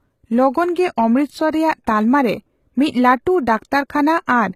ᱞᱚᱜᱚᱱ ᱜᱮ ᱚᱢᱨᱤᱛᱥᱚᱨ ᱨᱮᱭᱟᱜ ᱛᱟᱞᱢᱟ ᱨᱮ ᱢᱤᱫ ᱞᱟᱹᱴᱩ ᱫᱟᱠᱛᱟᱨ ᱠᱷᱟᱱᱟ ᱟᱨ